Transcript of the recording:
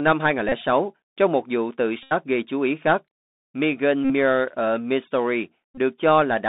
năm 2006, trong một vụ tự sát gây chú ý khác, Megan Muir ở Missouri được cho là đã